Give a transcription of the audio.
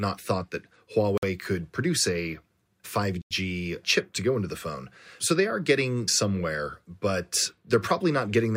not thought that Huawei could produce a 5G chip to go into the phone. So they are getting somewhere, but they're probably not getting